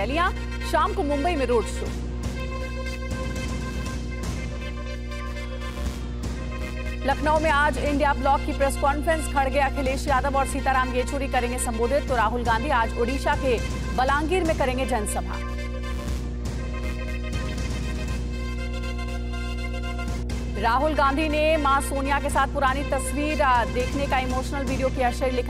रैलियां शाम को मुंबई में रोड शो लखनऊ में आज इंडिया ब्लॉक की प्रेस कॉन्फ्रेंस खड़गे अखिलेश यादव और सीताराम येचुरी करेंगे संबोधित तो राहुल गांधी आज ओडिशा के बलांगीर में करेंगे जनसभा राहुल गांधी ने मां सोनिया के साथ पुरानी तस्वीर देखने का इमोशनल वीडियो किया शेयर लिखा